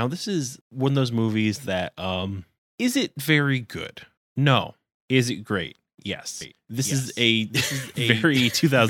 this is one of those movies that um is it very good? No. Is it great? Yes. This is a very